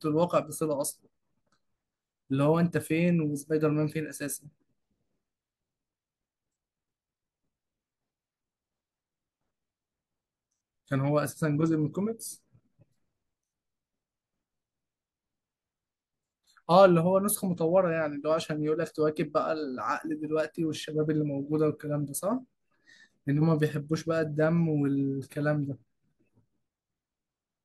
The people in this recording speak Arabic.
الواقع بصلة اصلا اللي هو انت فين وسبايدر مان فين اساسا كان هو اساسا جزء من الكوميكس اه اللي هو نسخة مطورة يعني اللي هو عشان يقول لك تواكب بقى العقل دلوقتي والشباب اللي موجودة والكلام ده صح؟ لأن هما ما بيحبوش بقى الدم والكلام ده